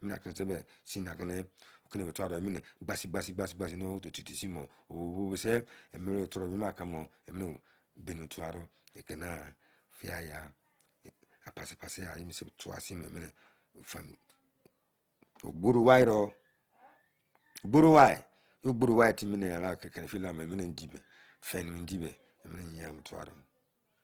be emini akenete ko okine o tua gbasi gbasi gbasi gbasi oti to sin bo emini beni tua do. Bike napha endi be yainmo tua gboro wai bge do. Aki burou ba tua